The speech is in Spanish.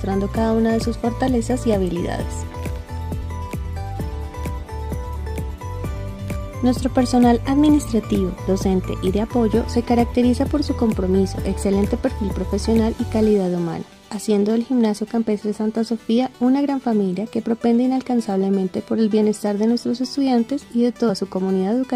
demostrando cada una de sus fortalezas y habilidades. Nuestro personal administrativo, docente y de apoyo se caracteriza por su compromiso, excelente perfil profesional y calidad humana, haciendo del Gimnasio Campestre Santa Sofía una gran familia que propende inalcanzablemente por el bienestar de nuestros estudiantes y de toda su comunidad